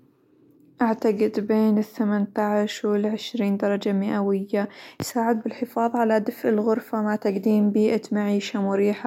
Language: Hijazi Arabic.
أعتقد بين الثمانية عشر والعشرين درجة مئوية يساعد بالحفاظ على دفء الغرفة، مع تقديم بيئة معيشة مريحة